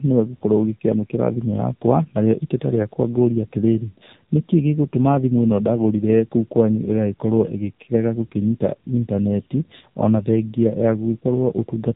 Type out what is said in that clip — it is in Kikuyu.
nĩwe gũkorwo ũkĩamũkĩra thimũ yakwa. Narĩo iteta rĩakwa ngũria atĩrĩrĩ, nĩkĩĩ gĩgũtũma thimũ ĩno ndagũrire kũu kwanyu ĩgagĩkorwo ĩgĩkĩrega gũkĩnyita intaneti ona thengia ya gũgĩkorwo ũtungata